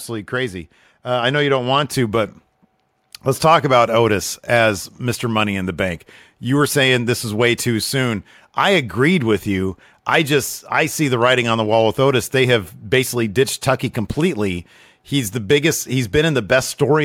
absolutely crazy. Uh, I know you don't want to, but let's talk about Otis as Mr. Money in the Bank. You were saying this is way too soon. I agreed with you. I just I see the writing on the wall with Otis. They have basically ditched Tucker completely. He's the biggest. He's been in the best storyline